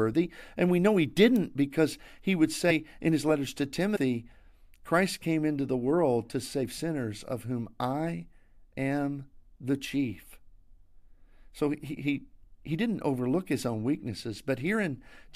worthy, and we know he didn't because he would say in his letters to Timothy, Christ came into the world to save sinners, of whom I am the chief. So he, he he didn't overlook his own weaknesses, but here in